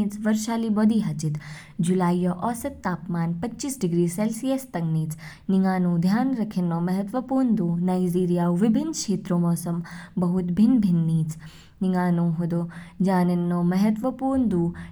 निच। वर्षा ली बौधि हाचिद, जुलाईऔ औसत तापमान पच्चीस डिग्री सेलसियस तंग निच। निंगानु ध्यान रखेन्नौ महत्वपूर्ण दु नाइजीरिया ऊ विभिन्न क्षेत्रों मौसम बहुत भिन्न भिन्न निच, निंगानु हदौ जानेन्नो महत्वपूर्ण दु